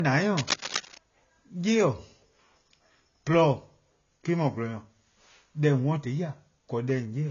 :porluh-: me-: no :gwlor-nyor. Deh :on 'ye-a :tehn 'i-: